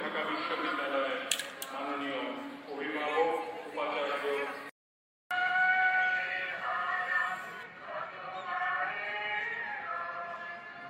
ঢাকা বিশ্ববিদ্যালয়